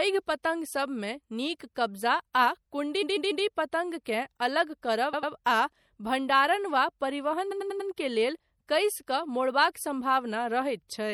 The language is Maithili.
पैघ पतङ्गसबमे, नीक कब्जा आ कुण्डी पतङ्गकेँ अलग करब आ भण्डारण वा परिवहन के लेल कसि कऽ मोड़बाक सम्भावना रहैत छै।